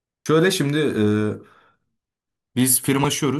Şöyle şimdi e, biz firmalarla anlaşıyoruz.